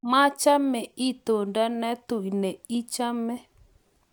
machame itondo ne tui ne ichome